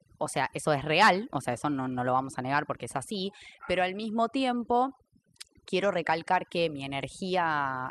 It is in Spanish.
o sea, eso es real, o sea, eso no, no lo vamos a negar porque es así, pero al mismo tiempo quiero recalcar que mi energía